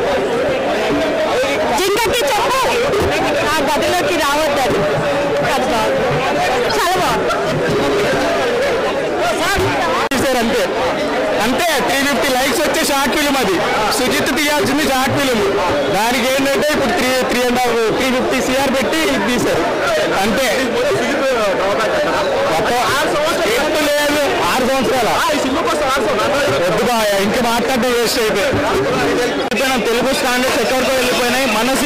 three and half three fifty CR పెట్టి తీశారు అంటే లేదు ఆరు సంవత్సరాల వద్దుగా ఇంకా మాట్లాడే వేస్ట్ అయిపోయాం తెలుగు స్టాండర్డ్స్ ఎక్కడికో వెళ్ళిపోయినాయి మన